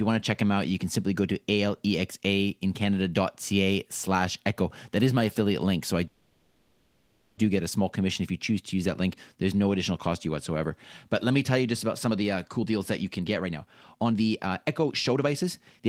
you want to check them out, you can simply go to alexaincanada.ca slash Echo. That is my affiliate link. So, I do get a small commission if you choose to use that link. There's no additional cost to you whatsoever. But let me tell you just about some of the uh, cool deals that you can get right now on the uh, Echo Show devices. The